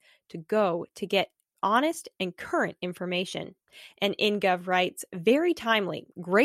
to go to get honest and current information. And InGov writes, Very timely, great